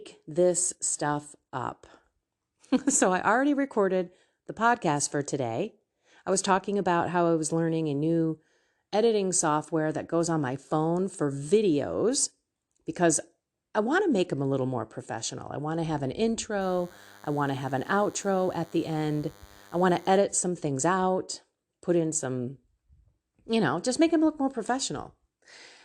this stuff up. so I already recorded the podcast for today. I was talking about how I was learning a new editing software that goes on my phone for videos because I want to make them a little more professional. I want to have an intro, I want to have an outro at the end, I want to edit some things out put in some, you know, just make him look more professional.